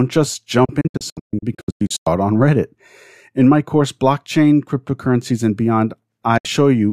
just jump into something because you saw it on Reddit. In my course, Blockchain, Cryptocurrencies, and Beyond, I show you